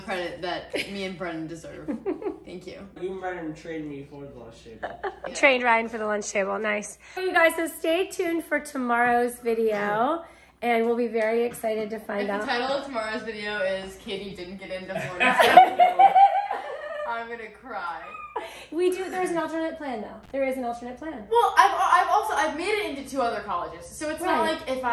credit that me and Brennan deserve. Thank you. You and Brennan trained me for the lunch table. Yeah. Trained Ryan for the lunch table. Nice. Hey, you guys, so stay tuned for tomorrow's video. And we'll be very excited to find out. The title of tomorrow's video is Katie Didn't Get Into Florida. I'm gonna cry. We do. There's an alternate plan though. There is an alternate plan. Well, I've, I've also I've made it into two other colleges, so it's right. not like if